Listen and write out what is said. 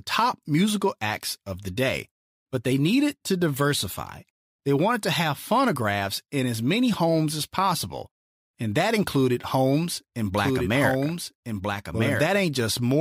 top musical acts of the day, but they needed to diversify. They wanted to have phonographs in as many homes as possible, and that included homes in Black America. Well, if that ain't just more